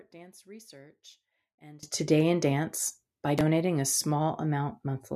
dance research and Today in Dance by donating a small amount monthly.